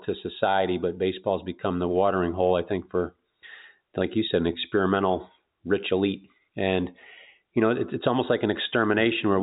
to society, but baseball's become the watering hole, I think, for, like you said, an experimental rich elite. And, you know, it's, it's almost like an extermination where